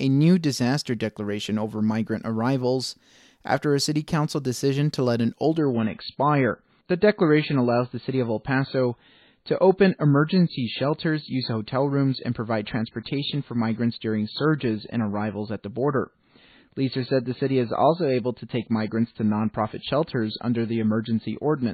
a new disaster declaration over migrant arrivals after a city council decision to let an older one expire. The declaration allows the city of El Paso to open emergency shelters, use hotel rooms, and provide transportation for migrants during surges and arrivals at the border. Leeser said the city is also able to take migrants to nonprofit shelters under the emergency ordinance.